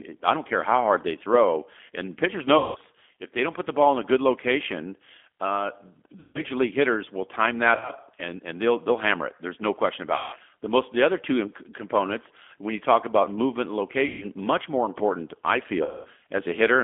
I don't care how hard they throw. And pitchers know this. If they don't put the ball in a good location, uh, the major league hitters will time that up and, and they'll they'll hammer it. There's no question about The most the other two components, when you talk about movement and location, much more important, I feel, as a hitter, and